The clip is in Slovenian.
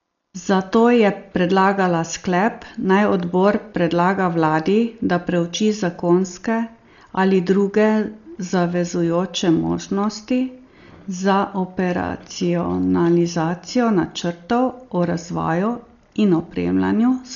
Zato je predlagala sklep, naj odbor predlaga vladi, da preuči zakonske ali druge zavezujoče možnosti za operacionalizacijo načrtov o razvoju in opremljanju